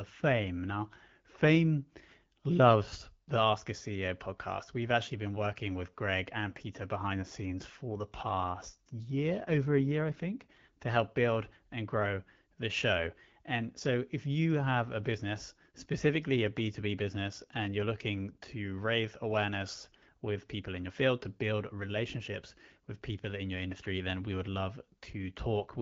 Fame. Now, Fame loves the Ask a CEO podcast. We've actually been working with Greg and Peter behind the scenes for the past year, over a year, I think, to help build and grow the show. And so, if you have a business, specifically a B2B business, and you're looking to raise awareness with people in your field, to build relationships with people in your industry, then we would love to talk.